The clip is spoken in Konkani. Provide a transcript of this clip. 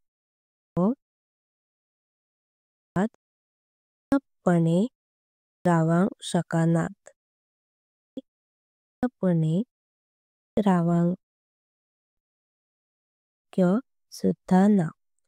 केवट पाणे। रवंकं शकत नात पाणे रवंकं शक्य सुध्दा ना